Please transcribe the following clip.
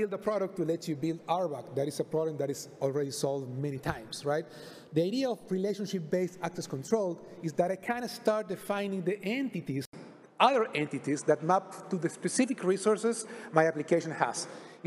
build a product to let you build RBAC. That is a problem that is already solved many times, right? The idea of relationship-based access control is that I kind of start defining the entities, other entities that map to the specific resources my application has.